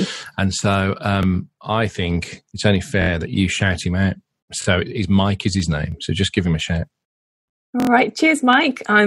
And so um, I think it's only fair that you shout him out. So his Mike is his name. So just give him a shout. All right. Cheers, Mike. I'm